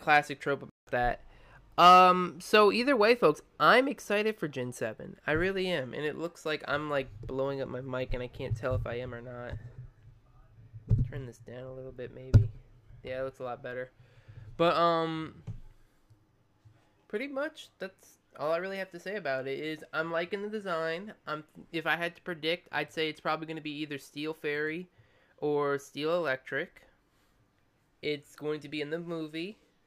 classic trope about that. Um, so either way, folks, I'm excited for Gen 7. I really am. And it looks like I'm like blowing up my mic and I can't tell if I am or not. Turn this down a little bit maybe. Yeah, it looks a lot better. But um pretty much that's all I really have to say about it is I'm liking the design. I'm if I had to predict, I'd say it's probably going to be either Steel Fairy or Steel Electric it's going to be in the movie.